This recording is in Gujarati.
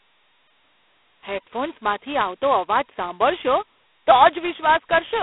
હેડફોન્સમાંથી આવતો અવાજ સાંભળશો તો જ વિશ્વાસ કરશો.